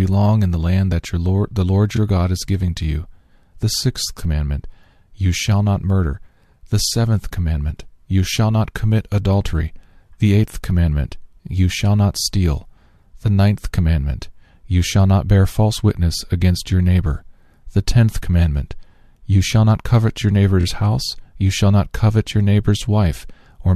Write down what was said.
long in the land that your Lord, the Lord your God is giving to you. The sixth commandment You shall not murder. The seventh commandment You shall not commit adultery. The eighth commandment You shall not steal. The ninth commandment You shall not bear false witness against your neighbor. The tenth commandment You shall not covet your neighbor's house. You shall not covet your neighbor's wife or